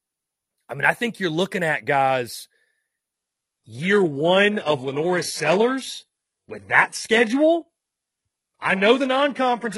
I mean, I think you're looking at guys year one of LaNorris Sellers with that schedule. I know the non conference